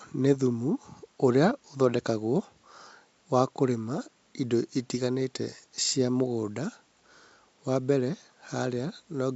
nĩ thumu ũrĩa ũthondekagwo wa kũrĩma indo itiganĩte cia mũgũnda. Wa mbere harĩa no